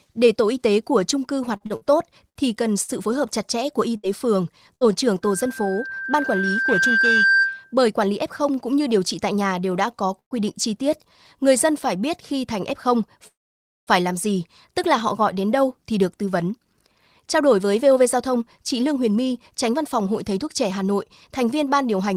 để tổ y tế của trung cư hoạt động tốt thì cần sự phối hợp chặt chẽ của y tế phường, tổ trưởng tổ dân phố, ban quản lý của trung cư. Bởi quản lý F0 cũng như điều trị tại nhà đều đã có quy định chi tiết, người dân phải biết khi thành F0 phải làm gì, tức là họ gọi đến đâu thì được tư vấn. Trao đổi với VOV Giao thông, chị Lương Huyền My, tránh văn phòng Hội Thầy thuốc trẻ Hà Nội, thành viên ban điều hành